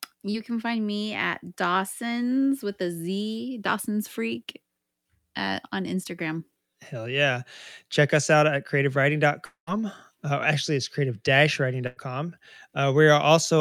You can find me at Dawson's with a Z, Dawson's Freak, uh, on Instagram. Hell yeah. Check us out at creativeriding.com. Uh, actually, it's creative-riding.com. Uh, we are also